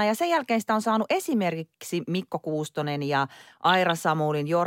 ja sen jälkeen sitä on saanut esimerkiksi Mikko Kuustonen ja Aira Samuulin, Jorma